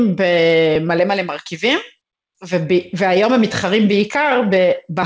במלא מלא מרכיבים, והיום הם מתחרים בעיקר